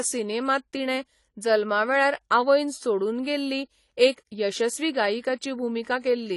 सिनेमांत तिणें जल्मा वेळार आवयन सोडून गेल्ली एक यशस्वी गायिकाची भुमिका केल्ली.